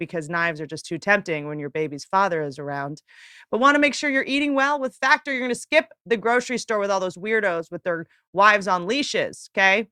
because knives are just too tempting when your baby's father is around, but want to make sure you're eating well with Factor, you're going to skip the grocery store with all those weirdos with their wives on leashes, okay?